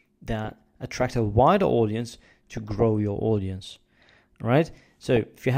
that attract a wider audience to grow your audience right so if you